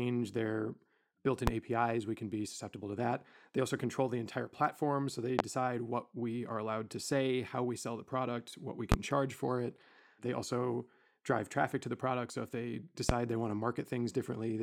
change their built in APIs, we can be susceptible to that. They also control the entire platform, so they decide what we are allowed to say, how we sell the product, what we can charge for it. They also drive traffic to the product, so if they decide they want to market things differently,